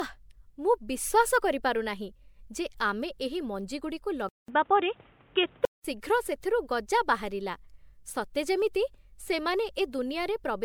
ମୁଁ ବିଶ୍ୱାସ କରିପାରୁ ନାହିଁ ଯେ ଆମେ ଏହି ମଞ୍ଜିଗୁଡ଼ିକୁ ଲଗାଇବା ପରେ କେତେ ଶୀଘ୍ର ସେଥିରୁ ଗଜା ବାହାରିଲା। ସତେ ଯେମିତି ସେମାନେ ଏ ଦୁନିଆରେ